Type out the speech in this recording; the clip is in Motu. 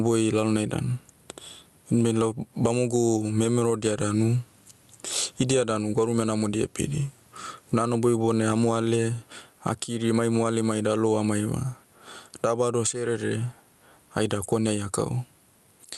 hanoboi lalonai dan, bamogu memerodia danu, idia danu gwarume namodia epidi. Na hanoboi ibounai amoale, akiri mai moalemai ida alou amaiva. Daba doh serere, aida koneai akau.